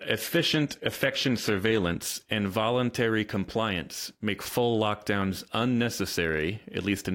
efficient infection surveillance and voluntary compliance make full lockdowns unnecessary, at least in